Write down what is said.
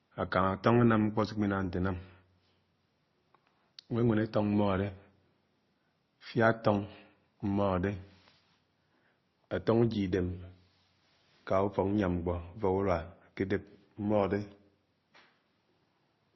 akàmà átóng ánám mkpó. Anwéwén àfoñg mmódé, afiá àtóng mmóde, afóng ujie-idem aká ùfọ́k nyám mkpó, ùfọ́k akedép mmọ́dé.